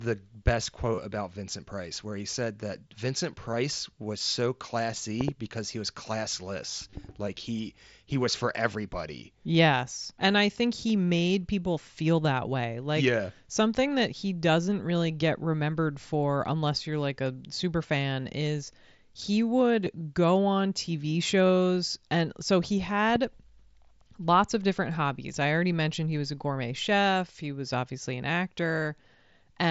the best quote about Vincent Price, where he said that Vincent Price was so classy because he was classless. Like he he was for everybody. Yes. And I think he made people feel that way. Like yeah. something that he doesn't really get remembered for unless you're like a super fan is he would go on TV shows and so he had lots of different hobbies. I already mentioned he was a gourmet chef, he was obviously an actor,